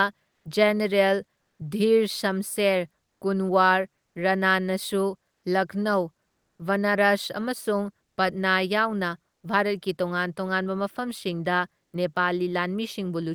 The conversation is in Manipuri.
ꯖꯦꯅꯔꯦꯜ ꯙꯤꯔ ꯁꯝꯁꯦꯔ ꯀꯨꯟꯋꯔ ꯔꯥꯅꯥꯅꯁꯨ ꯂꯈꯅꯧ, ꯕꯅꯥꯔꯁ ꯑꯃꯁꯨꯡ ꯄꯠꯅꯥ ꯌꯥꯎꯅ ꯚꯥꯔꯠꯀꯤ ꯇꯣꯉꯥꯟ ꯇꯣꯉꯥꯟꯕ ꯃꯐꯝꯁꯤꯡꯗ ꯅꯦꯄꯥꯂꯤ ꯂꯥꯟꯃꯤꯁꯤꯡꯕꯨ